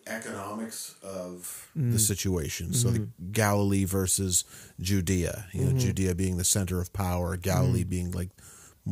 economics of mm. the situation. So mm the mm-hmm. Galilee versus Judea. You know, mm-hmm. Judea being the center of power, Galilee mm. being like